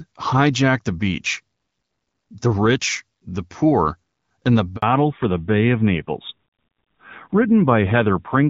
Hijacked the Beach The Rich, the Poor, and the Battle for the Bay of Naples. Written by Heather Pringle